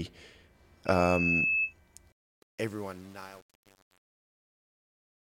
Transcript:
Um, everyone nailed together their best performances,